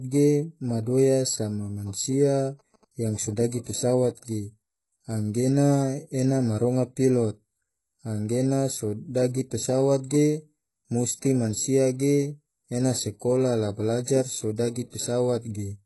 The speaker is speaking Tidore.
ge madoya sama masia yang sodagi pesawat ge anggena ena ma ronga pilot anggena sodagi pesawat ge musti mansia ge ena sakola la balajar sodagi pesawat ge